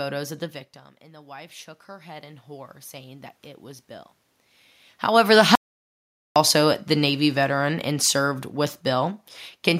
photos of the victim, and the wife shook her head in horror, saying that it was Bill. However, the also the Navy veteran and served with Bill,